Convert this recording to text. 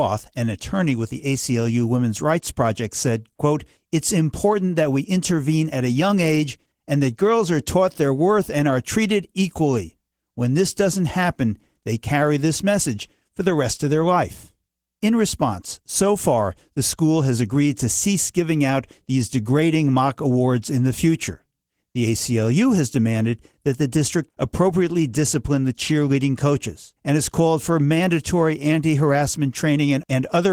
Roth, an attorney with the ACLU Women's Rights Project, said, quote, it's important that we intervene at a young age and that girls are taught their worth and are treated equally. When this doesn't happen, they carry this message for the rest of their life. In response, so far, the school has agreed to cease giving out these degrading mock awards in the future. The ACLU has demanded that the district appropriately discipline the cheerleading coaches and has called for mandatory anti harassment training and, and, other